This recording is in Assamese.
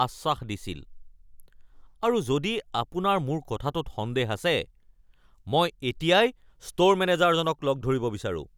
আশ্বাস দিছিল, আৰু যদি আপোনাৰ মোৰ কথাটোত সন্দেহ আছে, মই এতিয়াই ষ্ট'ৰ মেনেজাৰজনক লগ ধৰিব বিচাৰোঁ।